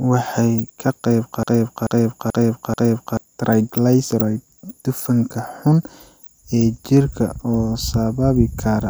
Waxay ka qaybqaadataa triglycerides, dufanka xun ee jirka oo sababi kara